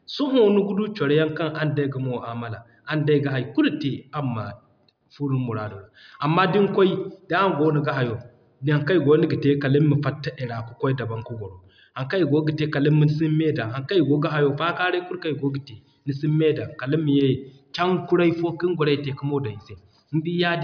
Sohõ niga du coro yaŋ kaŋ araŋ day ga mu'amala, araŋ day ga hay kulu te araŋ ma furo ni muraadu ra. Amma din kwaay, da araŋ goono ga hayo nan kaŋ i goono ga te kaliŋ ma fatta i ra ka kwaay daban ka goro. Haŋ kaŋ i goo ga te kaliŋ sin me dan, haŋ kaŋ i goo ga hayo fakaaray kulu kaŋ i goo ga te ni sin me dan. Kaliŋ ma ye can kuray fo kin goray te ka mo dan i se. Nidi yaadin,